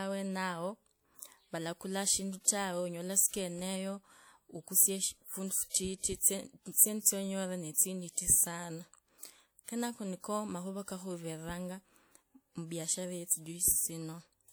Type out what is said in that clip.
awenawo, valakula eshindu tawe, onyole usiku yenewe ukusie vundu futifiti tsi. Tsisendi tsonyororire netsinditi sana keneko niko makhuva kakhuvuriranga mubiashara yetsichuisi tsino.